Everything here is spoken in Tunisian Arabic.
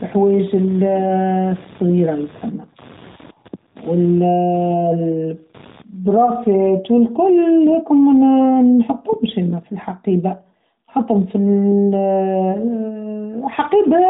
الصغيرة للتسماء والبروسيت والكل نحطهم في الحقيبة نحطهم في الللللل الحقيبه